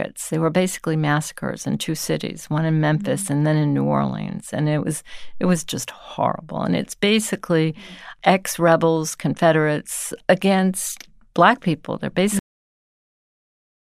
They were basically massacres in two cities, one in Memphis mm. and then in New Orleans. And it was it was just horrible. And it's basically hmm. ex-rebels, Confederates against black people. They're basically